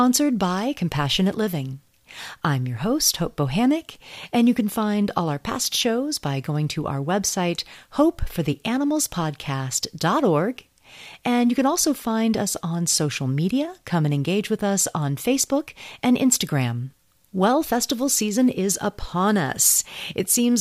sponsored by Compassionate Living. I'm your host, Hope Bohanec, and you can find all our past shows by going to our website, hopefortheanimalspodcast.org. And you can also find us on social media. Come and engage with us on Facebook and Instagram. Well, festival season is upon us. It seems